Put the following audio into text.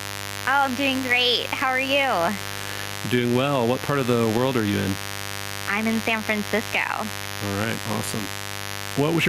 Oh, I'm doing great. How are you? Doing well. What part of the world are you in? I'm in San Francisco. All right, awesome. What was